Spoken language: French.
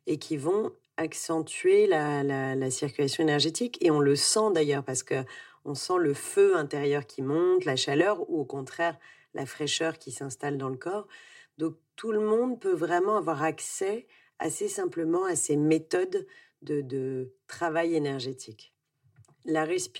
et qui vont accentuer la, circulation énergétique et on le sent d'ailleurs parce que on sent le feu intérieur qui monte, la chaleur ou au contraire la fraîcheur qui s'installe dans le corps. Donc tout le monde peut vraiment avoir accès assez simplement à ces méthodes de, travail énergétique. La